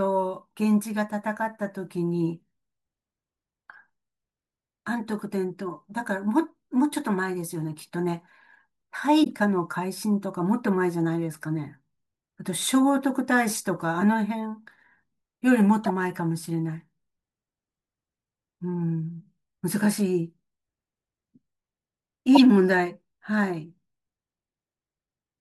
と源氏が戦った時に、安徳天皇、だからもう、もうちょっと前ですよね、きっとね。大化の改新とかもっと前じゃないですかね。あと、聖徳太子とか、あの辺よりもっと前かもしれない。うん。難しい。いい問題。はい。